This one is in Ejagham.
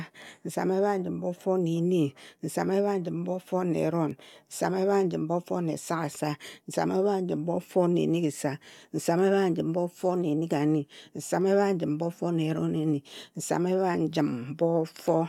njim bofo na enigisa, nsam ebhae njim bofo na enigani, nsam ebhae njim bofo na eroneni, nsam ebhae njim bofo,